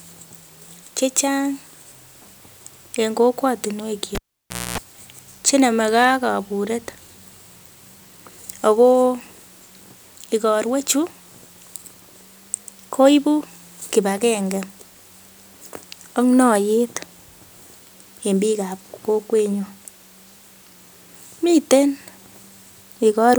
chechang en kokwotinwekyok chenomekee ak kabureet agoo igorwechu koipu kipakenge ak noiyet en biikab kokwenyun, miten igorwek